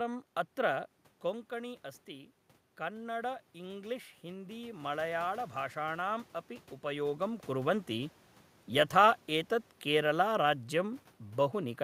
अत्र कोङ्कणि अस्ति कन्नडइङ्ग्लिश्हिन्दीमळयाळभाषाणाम् अपि उपयोगं कुर्वन्ति यथा एतत् केरला राज्यं बहु